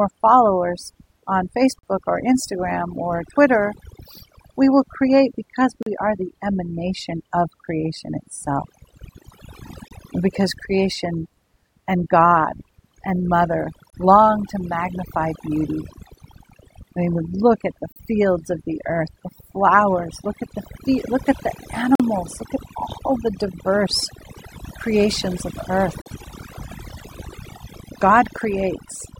followers on Facebook or Instagram or Twitter. We will create because we are the emanation of creation itself and because creation and God and Mother long to magnify beauty. I mean, look at the fields of the earth, the flowers. Look at the feet. Look at the animals. Look at all the diverse creations of earth. God creates.